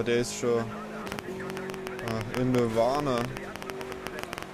der ist schon Ah, in Nirvana.